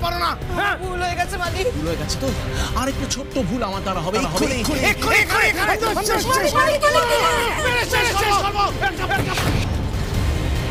পারো না হ্যাঁ ভুল হয়ে গেছে মালিক ভুল হয়ে গেছে তো আর একটু ছোট্ট ভুল আমার দ্বারা হবে এক্ষুনি এক্ষুনি এখানে আমি তো শেষ মালিক মালিক কি করছেন হ্যাঁ, মেরে শেষ করবো একটা